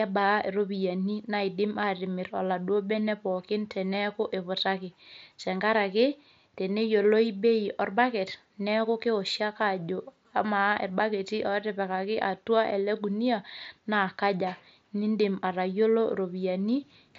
kebaa iropiyani naaidim aatimirr oladuoo bene pookin teneaku eiputaki, tengarake teneyoloi bei olbaket neaku keoshi ake aajo amaa ilbaketi otipikaki atua ele  gunia naa kaja, nindim atayiolo iropiyani